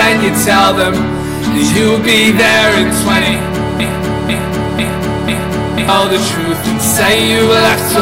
and you tell them that you'll be there in 20. tell the truth and say you left